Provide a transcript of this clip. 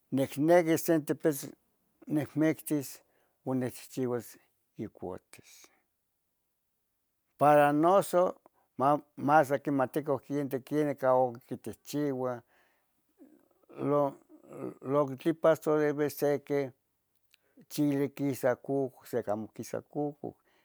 negneque sente petzotl necmectes unen chichiuas icuotes, para noso ma, masequimatico quintiquineh cau quitichiuah, lo, lo que tlipaso deve se chili quisa cucuc sequi amo quisa cucuc,